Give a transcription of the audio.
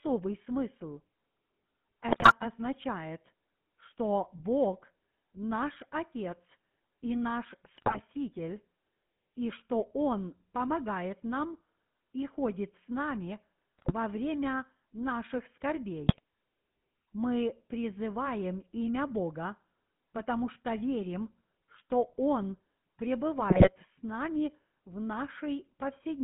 особый смысл. Это означает, что Бог – наш Отец и наш Спаситель, и что Он помогает нам и ходит с нами во время наших скорбей. Мы призываем имя Бога, потому что верим – что Он пребывает с нами в нашей повседневной